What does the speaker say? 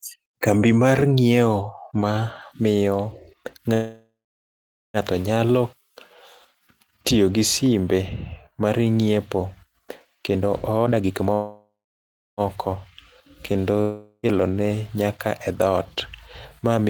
Kambi mar nyiewo ma miyo ng'ato nyalo tiyogi simbe mar nyiepo kendo oorder gik moko kendo ikelone nyaka edhot ma